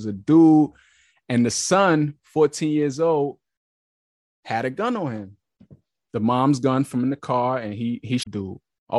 a dude. And the son, 14 years old, had a gun on him. The mom's gun from in the car, and he he dude,